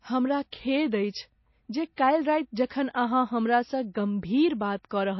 हमरा खेद अछि जे कालि राति जखन अहाँ हमरासँ गम्भीर बात कऽ रहल